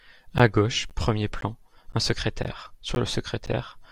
À gauche, premier plan, un secrétaire, sur le secrétaire